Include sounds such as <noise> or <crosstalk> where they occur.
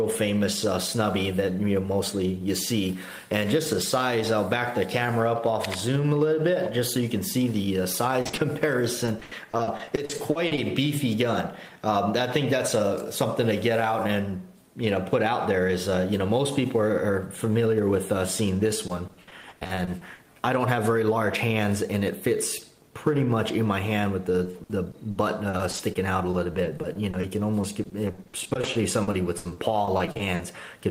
famous uh, snubby that you know, mostly you see. And just the size, I'll back the camera up off zoom a little bit just so you can see the uh, size <laughs> comparison. Uh, it's quite a beefy gun. Um, I think that's a, something to get out and you know put out there is uh, you know most people are, are familiar with uh, seeing this one, and I don't have very large hands, and it fits pretty much in my hand with the the butt uh, sticking out a little bit. But you know you can almost get, eh, especially somebody with some paw like hands, could